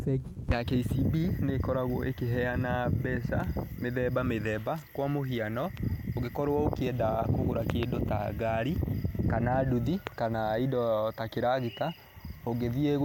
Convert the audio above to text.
ya KCB nĩ ĩkoragwo ĩkĩheana mbeca cia mĩthemba mĩthemba kwa mũhiano ũngĩkorwo ũkĩenda kũgũra kĩndũ ta ngari kana nduthi kana indo ta kĩragita, ũngĩthiĩ